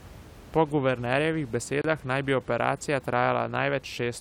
Po guvernerjevih besedah naj bi operacija trajala največ šest